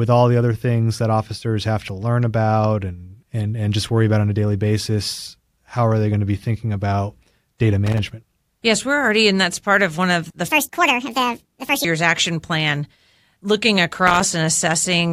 with all the other things that officers have to learn about and, and, and just worry about on a daily basis, how are they going to be thinking about data management? Yes, we're already, and that's part of one of the first quarter of the the first year's action plan, looking across and assessing